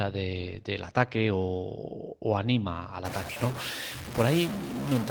del ataque o, anima al ataque, ¿no? Por ahí no